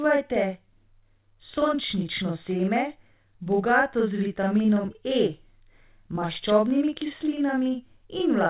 Uživajte sončnično seme, bogato z vitaminom E, maščobnimi kislinami in